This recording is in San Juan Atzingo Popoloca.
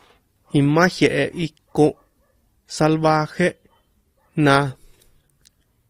imá jie̱he̱ ikon sajvaje na